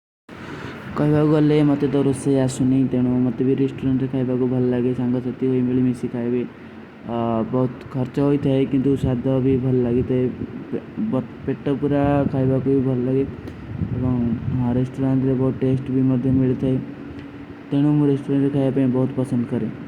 କୈଵାଗ ଅଲେ ମତେ ତୋ ରୋସେ ଆସୁନେ ହୀ ତେଣୋ, ମତେ ଭୀ ରେସ୍ଟୁରେଂଟ ରେ ଖାଯବାଗୋ ଭଲ ଲାଗେ। ସାଂକା ଚତତୀ ଭୀ ମେଲୀ ମେଂ ସିଖାଯ ଭୀ। ବହୁତ କହର୍ଚା ହୋଈ ଥାଯେ, କିନ୍ଦୋ ଶାଦଵା ଭୀ ଭଲ ଲାଗୀ ଥାଯେ, ପଟଟପୁରା ଖାଈବା କୋଈ ବହୁତ ଲଗେ। ହମାରେ ରେସ୍ଟୁରାଂଡ ରେ ବହୁତ ଟେସ୍ଟ ଭୀ ମଦ୍ଯ ମିଲତେ ହୈଂ। ତେନୋଂ ମୁରେ ରେସ୍ଟୁରାଂଡ ରେ ଖାଈବା କୋଈ ବହୁତ ପସଂଦ କରେଂ।